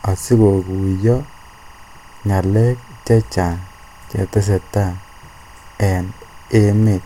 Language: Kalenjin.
asikokuyo ng'alek che chang che tesetai eng emet